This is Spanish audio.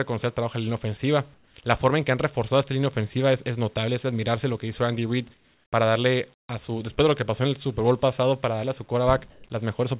reconocer el trabajo de la línea ofensiva. La forma en que han reforzado esta línea ofensiva es, notable, es admirarse lo que hizo Andy Reid para darle a su, después de lo que pasó en el Super Bowl pasado, para darle a su quarterback las mejores